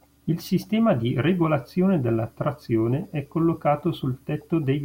Il sistema di regolazione della trazione è collocato sul tetto dei